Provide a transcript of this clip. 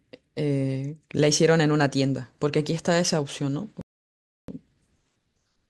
eh, la hicieron en una tienda, porque aquí está esa opción, ¿no?